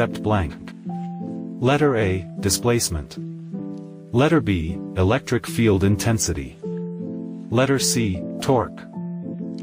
blank. Letter A, displacement. Letter B, electric field intensity. Letter C, torque.